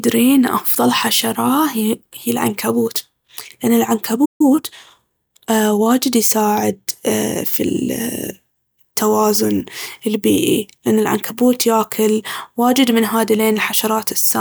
يدري ان افضل حشرة هي العنكبوت. لأن العنكبوت أ- واجد يساعد أ- في ال- التوازن البيئي. لأن العنكبوت ياكل واجد من هاذيلين الحشرات